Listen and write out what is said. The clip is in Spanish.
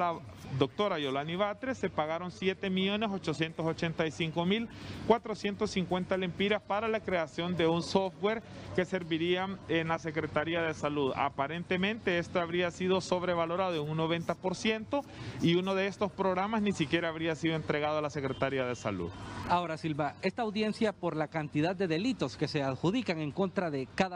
la doctora Yolani Batres, se pagaron 7.885.450 lempiras para la creación de un software que serviría en la Secretaría de Salud. Aparentemente esto habría sido sobrevalorado en un 90% y uno de estos programas ni siquiera habría sido entregado a la Secretaría de Salud. Ahora, Silva, esta audiencia por la cantidad de delitos que se adjudican en contra de cada